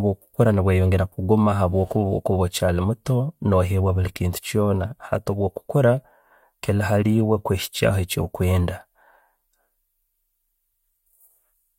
No'bwokukura nibweyongera kuguma, habwo'ku- kuba no'kyali muto, nohewa bulikiimu kyoona, hati bwokukura, kiri hali ewee kwihikyaho kwo kwenda.